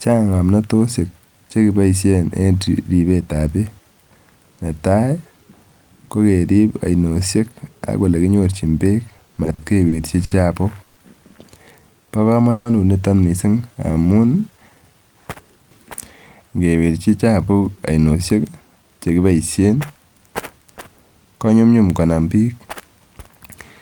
Chang ngomnotoshek chekiboishen en ribet ab beek netai ko kerib oinoshek ak olekinyorchi beek motkewirchi chabuuk. Bo komonut niton missing amun ngewirchi chabuuk oinoshek chekiboishen konyumyum konam bik